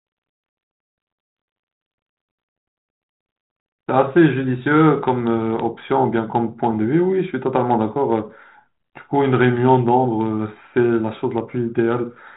C'est assez judicieux comme euh, option ou bien comme point de vue. Oui, je suis totalement d'accord. euh, Du coup, une réunion d'ombre, euh, c'est la chose la plus idéale